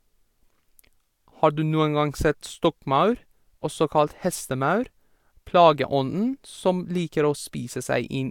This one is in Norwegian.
Har du noen gang sett stokkmaur, også kalt hestemaur, plageånden som liker å spise seg inn